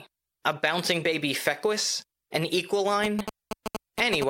A bouncing baby fecus? An equiline? Anyway,